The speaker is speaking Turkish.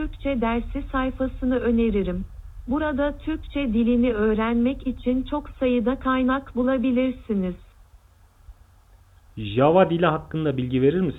Türkçe dersi sayfasını öneririm. Burada Türkçe dilini öğrenmek için çok sayıda kaynak bulabilirsiniz. Java dili hakkında bilgi verir misin?